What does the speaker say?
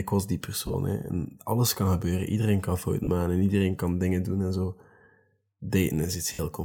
was die persoon, hè. En alles kan gebeuren. Iedereen kan fout maken en iedereen kan dingen doen en zo daten is iets heel